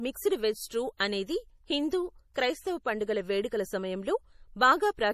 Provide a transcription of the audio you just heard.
mixed veg stew అనేది హిందూ, క్రైస్తవ పండుగల వేడుకల సమయంలో బాగా